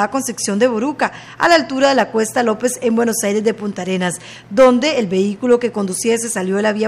Concepción de Boruca a la altura de la Cuesta López en Buenos Aires de Punta Arenas, donde el vehículo que conducía se salió de la vía